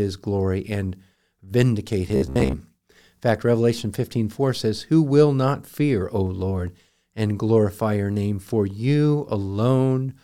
His glory and vindicate His name. In fact, Revelation 15 4 says, Who will not fear, O Lord, and glorify your name, for you alone